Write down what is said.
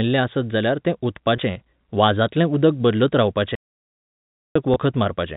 आसत जाल्यार तें ओतपाचें, वाझांतलें उदक बदलत रावपाचें, नाशक वखत मारपाचें.